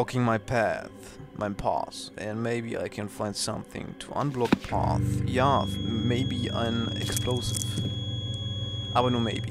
blocking my path. My path. And maybe I can find something to unblock path. Ja, maybe ein explosive. Aber nur maybe.